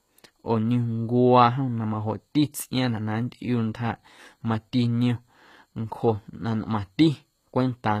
oo niom ncuaa jom na majoꞌtiꞌ tsꞌiaaⁿnaꞌ na nntꞌiuu ntjaaꞌ mati niom ncjo na ntꞌmaⁿti cwentaaꞌ